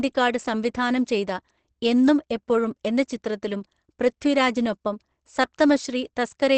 അന്തിക്കാട് സംവിധാനം ചെയ്ത എന്നും എപ്പോഴും എന്ന ചിത്രത്തിലും പൃഥ്വിരാജിനൊപ്പം സപ്തമശ്രീ തസ്‌കരഹയിലും